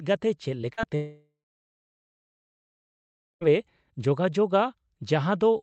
ᱜᱟᱛᱮ ᱪᱮᱫ ᱞᱮᱠᱟᱛᱮ ᱥᱟᱶᱮ ᱡᱳᱜᱟᱡᱳᱜᱽᱼᱟ ᱡᱟᱦᱟᱸ ᱫᱚ